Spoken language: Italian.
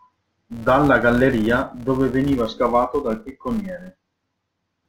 Dalla galleria dove veniva scavato dal picconiere.